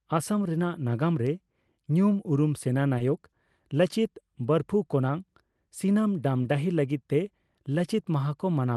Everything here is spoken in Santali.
ᱟᱥᱟᱢ ᱨᱮᱱᱟᱜ ᱱᱟᱜᱟᱢ ᱨᱮ ᱧᱩᱢ ᱩᱨᱩᱢ ᱥᱮᱱᱟ ᱱᱟᱭᱚᱠ ᱞᱟᱪᱤᱛ ᱵᱚᱨᱯᱷᱩᱠᱚᱱᱟᱜ ᱥᱤᱱᱟᱹᱢ ᱰᱟᱢᱰᱟᱦᱤ ᱞᱟᱹᱜᱤᱫ ᱛᱮ 'ᱞᱟᱪᱤᱛ ᱢᱟᱦᱟ' ᱠᱚ ᱢᱟᱱᱟᱣ